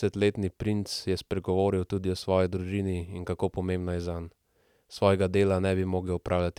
princ je spregovoril tudi o svoji družini in kako pomembna je zanj: 'Svojega dela ne bi mogel opravljati